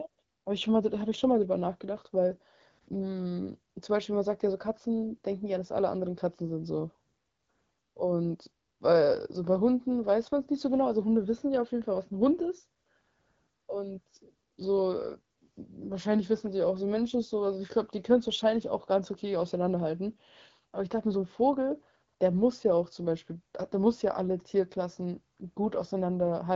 Habe ich schon mal, habe ich schon mal drüber nachgedacht, weil mh, zum Beispiel man sagt ja so, Katzen denken ja, dass alle anderen Katzen sind so. Und weil so bei Hunden weiß man es nicht so genau. Also Hunde wissen ja auf jeden Fall, was ein Hund ist. Und so, äh, wahrscheinlich wissen sie auch, so ein Mensch ist so, also ich glaube, die können es wahrscheinlich auch ganz okay auseinanderhalten. Aber ich dachte mir, so ein Vogel, der muss ja auch zum Beispiel, der muss ja alle Tierklassen gut auseinanderhalten